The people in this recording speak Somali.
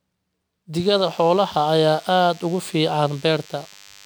Digada xoolaha ayaa aad ugu fiican beerta